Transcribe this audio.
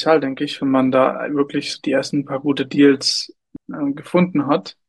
denke ich, wenn man da wirklich die ersten paar gute Deals äh, gefunden hat.